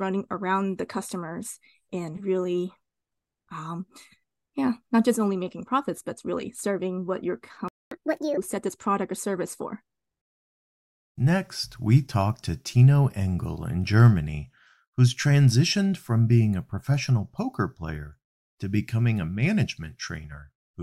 running around the customers and really um yeah, not just only making profits but really serving what your com- what you set this product or service for. Next, we talk to Tino Engel in Germany, who's transitioned from being a professional poker player to becoming a management trainer who